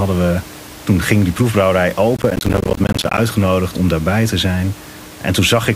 hadden we toen ging die proefbrouwerij open en toen hebben we wat mensen uitgenodigd om daarbij te zijn. En toen zag ik